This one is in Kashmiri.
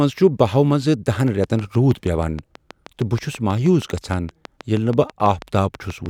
منٛز چھ بہہَ ہو منٛز دہَ ہن ریتن رُود پیوان تہٕ بہٕ چھس مایوس گژھان ییلِہ نہٕ بہٕ آفتاب چھس